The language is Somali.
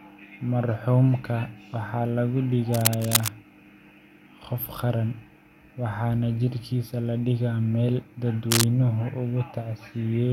Marxuumka waxaa laga dhigayaa “qof qaran” waxaana jirkiisa la dhigaa meel dadweynuhu uga tacsiyeyn